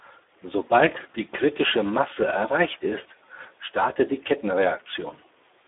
Sobald die kritische Masse erreicht ist, startet die Kettenreaktion.